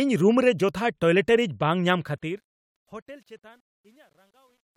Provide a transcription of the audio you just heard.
ᱤᱧ ᱨᱩᱢ ᱨᱮ ᱡᱚᱛᱷᱟᱛ ᱴᱚᱭᱞᱮᱴᱟᱨᱤᱡ ᱵᱟᱝ ᱧᱟᱢ ᱠᱷᱟᱹᱛᱤᱨ ᱦᱳᱴᱮᱞ ᱪᱮᱛᱟᱱ ᱤᱧᱟᱹᱜ ᱨᱟᱸᱜᱟᱣ ᱤᱧ